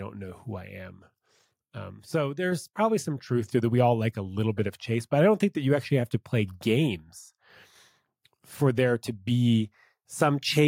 don't know who I am. Um, so there's probably some truth to that. We all like a little bit of chase, but I don't think that you actually have to play games for there to be some chase,